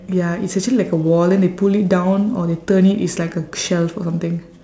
ya it's actually like a wall then they pull it down or they turn it it's like a shelf or something